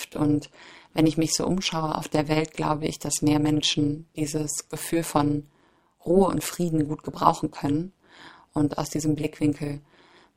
und wenn ich mich so umschaue auf der Welt, glaube ich, dass mehr Menschen dieses Gefühl von Ruhe und Frieden gut gebrauchen können. Und aus diesem Blickwinkel